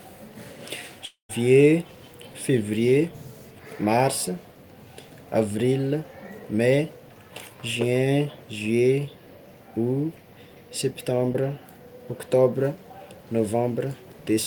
Janvie, fevrie, mars, avrila, mey, juin, juillet; aout, septembra, oktobra, novambra,